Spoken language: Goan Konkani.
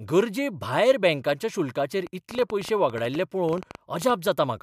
गरजेभायर बँकेच्या शुल्कांचेर इतले पयशे वगडायल्ले पळोवन अजाप जाता म्हाका.